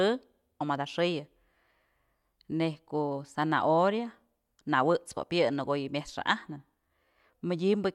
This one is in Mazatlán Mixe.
o madaxk xëyë neyj ko'o zanahoria nawët's ob yë nëkoyë myët's xë'ajnë mëdyë bëkyë